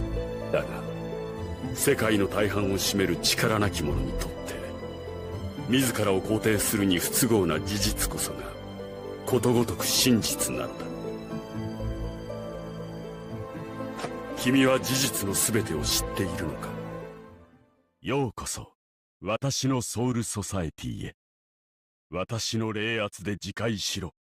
世界の大半を占める力なき者にとって自らを肯定するに不都合な事実こそがことごとく真実なのだ君は事実の全てを知っているのかようこそ私のソウルソサエティへ私の霊圧で自戒しろ